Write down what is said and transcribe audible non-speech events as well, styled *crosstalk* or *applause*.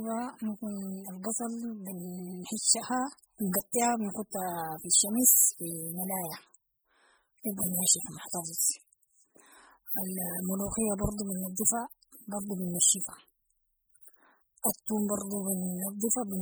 امكن *hesitation* البصل، *hesitation* بنحشخا بنقطعها، *hesitation* بنختها في الشمس في ملاية، يبقى ناشف محتفظ، الملوخية برضو بنضفها، برضو بنشفها، التوم برضوا بننضفها